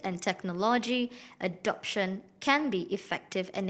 and technology adoption can be effective